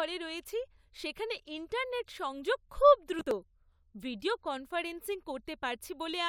ঘরে রয়েছি সেখানে ইন্টারনেট সংযোগ খুব দ্রুত। ভিডিও কনফারেন্সিং করতে পারছি বলে